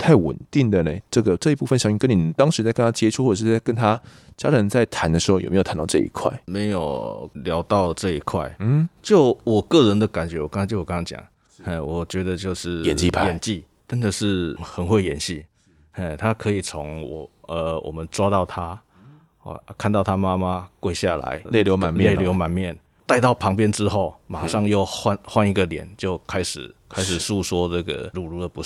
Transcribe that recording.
太稳定的呢？这个这一部分，小云跟你当时在跟他接触，或者是在跟他家人在谈的时候，有没有谈到这一块？没有聊到这一块。嗯，就我个人的感觉，我刚才就我刚刚讲，哎，我觉得就是演技派，演技真的是很会演戏。哎，他可以从我呃，我们抓到他，哦，看到他妈妈跪下来，泪流满面，泪流满面。带到旁边之后，马上又换换一个脸，就开始开始诉说这个露露的不